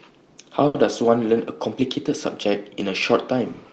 how does one learn A complicated subject in A short time